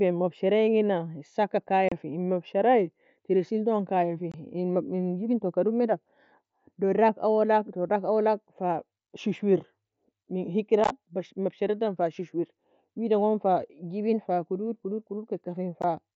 مبشرة eagnan ga esaka kaiya fe. In مبشرة terisie elton kaiya fe. In جبن ga domeda duorak taou lak fa in مبشرة dan shishwer. Wida goon جبن toe fa kodod kodok dan gafi,